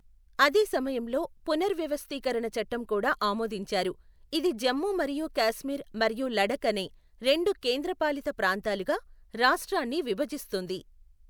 అదే సమయంలో, పునర్వ్యవస్థీకరణ చట్టం కూడా ఆమోదించారు, ఇది జమ్మూ మరియు కాశ్మీర్ మరియు లడఖ్ అనే రెండు కేంద్రపాలిత ప్రాంతాలుగా రాష్ట్రాన్ని విభజిస్తుంది.